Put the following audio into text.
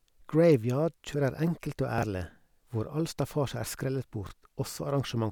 Graveyard kjører enkelt og ærlig , hvor all staffasje er skrellet bort også